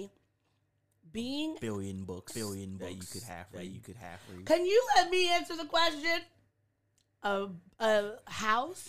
being billion books that you could half read. Can you let me answer the question? A, a house